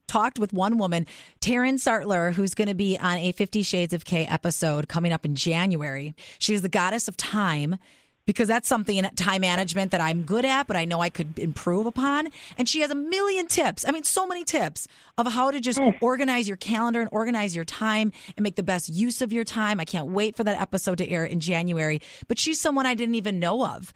talked with one woman, Taryn Sartler, who's going to be on a Fifty Shades of K episode coming up in January. She's the goddess of time because that's something in time management that I'm good at, but I know I could improve upon. And she has a million tips. I mean, so many tips of how to just organize your calendar and organize your time and make the best use of your time. I can't wait for that episode to air in January. But she's someone I didn't even know of